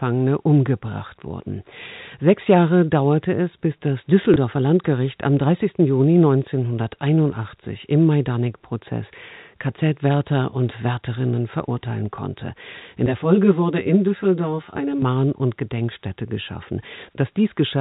Gefangene umgebracht wurden. Sechs Jahre dauerte es, bis das Düsseldorfer Landgericht am 30. Juni 1981 im Majdanek-Prozess KZ-Wärter und Wärterinnen verurteilen konnte. In der Folge wurde in Düsseldorf eine Mahn- und Gedenkstätte geschaffen. Dass dies geschah,